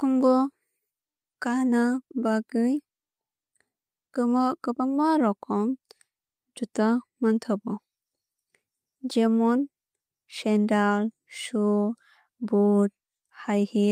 Yakungo kanna bagui kwbangma rokom juta manthogo jemon sandal shoe boot high heel